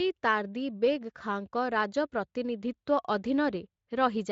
ତାର୍ଦି ବେଗ୍‌ ଖାଁଙ୍କ ରାଜପ୍ରତିନିଧିତ୍ୱ ଅଧୀନରେ